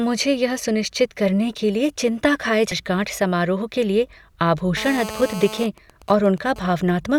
मुझे यह सुनिश्चित करने के लिए चिंता खाए वर्षगांठ समारोह के लिए आभूषण अद्भुत दिखें और उनका भावनात्मक